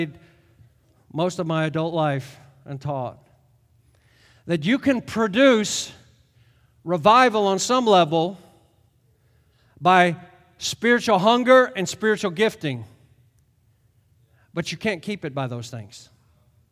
most of my adult life and taught, that you can produce revival on some level by spiritual hunger and spiritual gifting. But you can't keep it by those things.